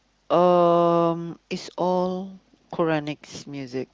um is all quranic music